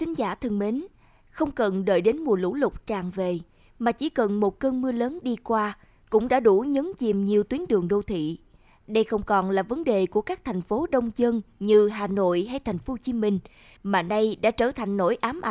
thính giả thân mến, không cần đợi đến mùa lũ lụt tràn về, mà chỉ cần một cơn mưa lớn đi qua cũng đã đủ nhấn chìm nhiều tuyến đường đô thị. Đây không còn là vấn đề của các thành phố đông dân như Hà Nội hay thành phố Hồ Chí Minh, mà nay đã trở thành nỗi ám